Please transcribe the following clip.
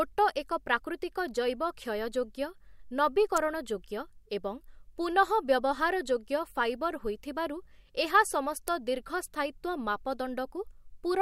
ଝୋଟ ଏକ ପ୍ରାକୃତିକ ଜୈବ କ୍ଷୟଯୋଗ୍ୟ, ନବୀକରଣଯୋଗ୍ୟ ଏବଂ ପୁନଃବ୍ୟବହାର ଯୋଗ୍ୟ ଫାଇବର୍ ହୋଇଥିବାରୁ ଏହା ସମସ୍ତ ଦୀର୍ଘସ୍ଥାୟିତ୍ଵ ମାପଦଣ୍ଡକୁ